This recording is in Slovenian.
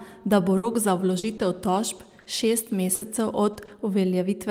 da bo rok za vložitev tožb šest mesecev od uveljavitve